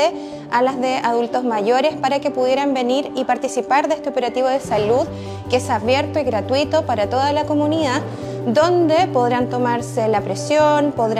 a las de adultos mayores, para que pudieran venir y participar de este operativo de salud que es abierto y gratuito para toda la comunidad, donde podrán tomarse la presión, podrán